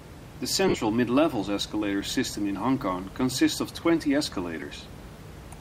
The Central-Midlevels escalator system in Hong Kong consists of twenty escalators.